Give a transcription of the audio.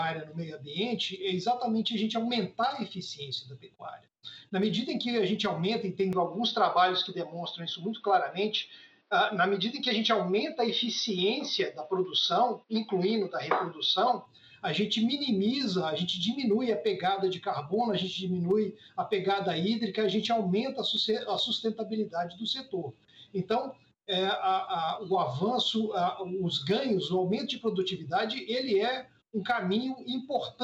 no meio ambiente é exatamente a gente aumentar a eficiência da pecuária. Na medida em que a gente aumenta, e tem alguns trabalhos que demonstram isso muito claramente, a, na medida em que a gente aumenta a eficiência da produção, incluindo da reprodução, a gente minimiza, a gente diminui a pegada de carbono, a gente diminui a pegada hídrica, a gente aumenta a sustentabilidade do setor. Então, é, a, a, o avanço, a, os ganhos, o aumento de produtividade, ele é um caminho